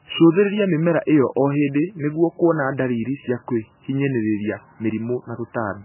Cũthĩrĩria mĩmera ĩyo o hĩndĩ nĩguo kuona dalili cia kwĩhinyanĩrĩria, mĩrimũ na tũtambi